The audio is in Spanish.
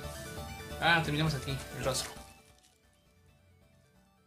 Ah, terminamos aquí, el rostro.